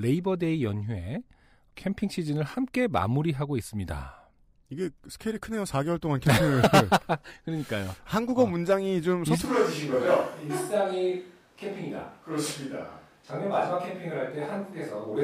레이버 데이 연휴에 캠핑 시즌을 함께 마무리하고 있습니다. 이게 스케일이 크네요. 4개월 동안 캠핑을. 그러니까요. 한국어 어. 문장이 좀 서툴러지신 거죠? 일상이 캠핑이다. 그렇습니다. 작년 마지막 캠핑을 할 때 한국에서